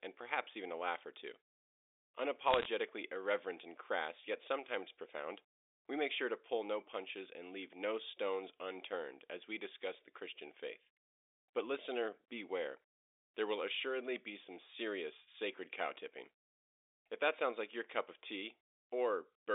and perhaps even a laugh or two. Unapologetically irreverent and crass, yet sometimes profound, we make sure to pull no punches and leave no stones unturned as we discuss the Christian faith. But listener, beware. There will assuredly be some serious sacred cow tipping. If that sounds like your cup of tea, or